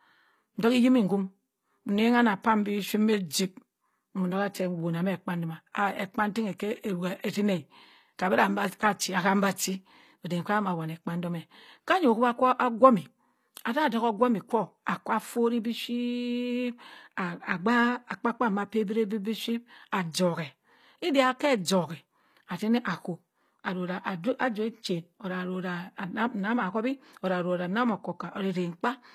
Ndokha ayimi nkum enana anna pa biphyit ma ajip ndok che wonna me ekpa domma ekpan ting awobh atzinna ko irra abenbi ka achi aham ba achi, adem cha be amam awon ekpan do me, ka nna owowbh ka ogowmi ada atzuk ogowmi kwa aka afuri biphyit abak apakapu ka ababirabit biphyit a chok ke ida ake achok-e atzini ako arowa ahowi or arowa mamah okkoka or ezen kpa